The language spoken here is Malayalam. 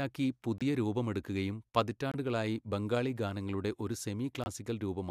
ഗയാക്കി പുതിയ രൂപമെടുക്കുകയും പതിറ്റാണ്ടുകളായി ബംഗാളി ഗാനങ്ങളുടെ ഒരു സെമി ക്ലാസിക്കൽ രൂപമായ